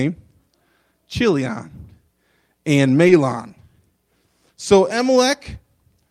name. Chilion and Mahlon. So Emelech,